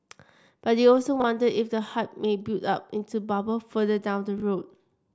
but he also wonder if the hype may build up into bubble further down the road